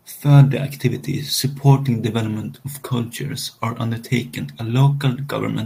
Further activities supporting development of culture are undertaken at local government